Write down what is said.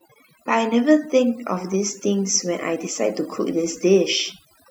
but I never think of these things when I decide to cook this dish